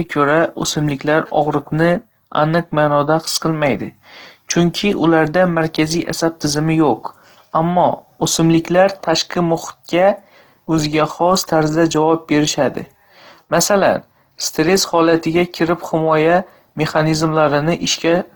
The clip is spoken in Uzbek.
ko‘ra, o‘simliklar og‘riqni aniq ma'noda his qilmaydi, chunki ularda markaziy asab tizimi yo‘q. Ammo o‘simliklar tashqi muhitga o‘ziga xos tarzda javob berishadi, masalan, stress holatiga kirib, himoya mexanizmlarini ishga